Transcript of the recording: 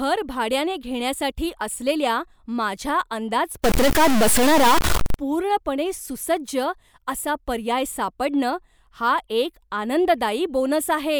घर भाड्याने घेण्यासाठी असलेल्या माझ्या अंदाजपत्रकात बसणारा पूर्णपणे सुसज्ज असा पर्याय सापडणं हा एक आनंददायी बोनस आहे.